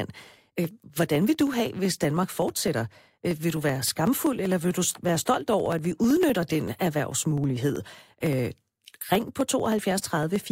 Øh, hvordan vil du have, hvis Danmark fortsætter? Øh, vil du være skamfuld, eller vil du være stolt over, at vi udnytter den erhvervsmulighed, øh, ring på 72 30